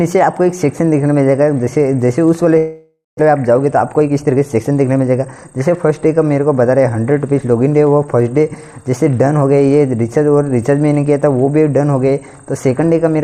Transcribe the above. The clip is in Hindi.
नीचे आपको एक सेक्शन देखने को मिल जाएगा जैसे जैसे उस वाले वाले आप जाओगे तो आपको एक इस तरीके से सेक्शन देखने को मिल जाएगा जैसे फर्स्ट डे का मेरे को बता रहे हैं हंड्रेड रुपीज़ लॉगिन डे वो फर्स्ट डे जैसे डन हो गया ये रिचार्ज रिचार्ज और रिचार्ज मैंने किया था वो भी डन हो गए तो सेकंड डे का मेरे